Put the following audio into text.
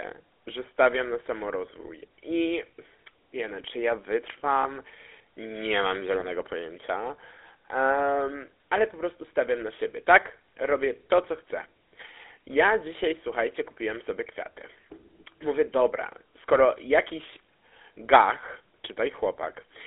że stawiam na samorozwój. I wiem, czy ja wytrwam? Nie mam zielonego pojęcia. Um, ale po prostu stawiam na siebie, tak? Robię to, co chcę. Ja dzisiaj, słuchajcie, kupiłem sobie kwiaty. Mówię, dobra, skoro jakiś gach, czytaj chłopak,